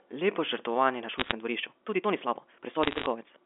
lepo žrtvovanje na šolskem dvorišču, tudi to ni slabo, presodi trgovec.